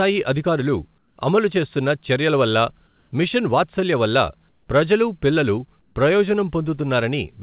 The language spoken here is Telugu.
స్థాయి అధికారులు అమలు చేస్తున్న చర్యల వల్ల మిషన్ వాత్సల్య వల్ల ప్రజలు, పిల్లలు ప్రయోజనం పొందుతున్నారని